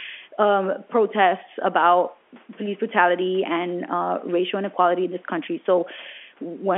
um, protests about police brutality and uh, racial inequality in this country. So when